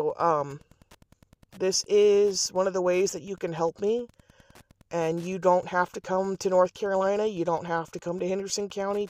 um, this is one of the ways that you can help me. And you don't have to come to North Carolina. You don't have to come to Henderson County